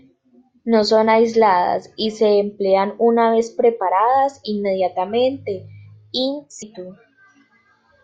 No son aisladas y se emplean una vez preparadas inmediatamente "in situ".